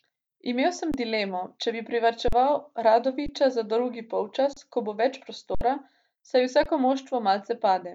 Imel sem dilemo, če bi privarčeval Radovića za drugi polčas, ko bo več prostora, saj vsako moštvo malce pade.